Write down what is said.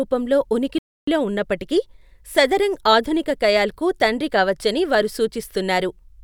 రూపంలో ఉనికిలో ఉన్నప్పటికీ, సదరంగ్ ఆధునిక ఖయాల్కు తండ్రి కావచ్చని వారు సూచిస్తున్నారు.